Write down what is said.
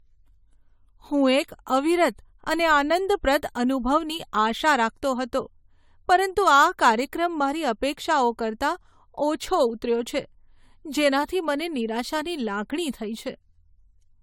હું એક અવિરત અને આનંદપ્રદ અનુભવની આશા રાખતો હતો, પરંતુ આ કાર્યક્રમ મારી અપેક્ષાઓ કરતાં ઓછો ઉતર્યો છે, જેનાથી મને નિરાશાની લાગણી થઈ છે.